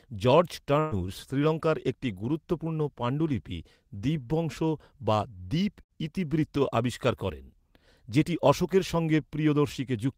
George Turnour শ্রীলঙ্কার একটি গুরুত্বপূর্ণ পাণ্ডুলিপি, দীপবংশ, বা 'দ্বীপ ইতিবৃত্ত' আবিষ্কার করেন, যেটি অশোকের সঙ্গে প্রিয়দর্শীকে যুক্ত